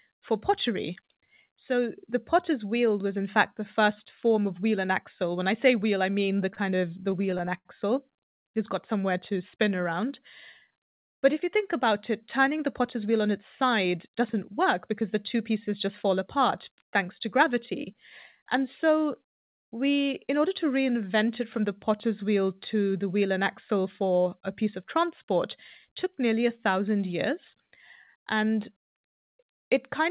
for pottery. So the potter's wheel was in fact the first form of wheel and axle. When I say wheel, I mean the kind of the wheel and axle it's got somewhere to spin around. But if you think about it, turning the potter's wheel on its side doesn't work because the two pieces just fall apart thanks to gravity. And so we in order to reinvent it from the potter's wheel to the wheel and axle for a piece of transport took nearly a thousand years. And it kind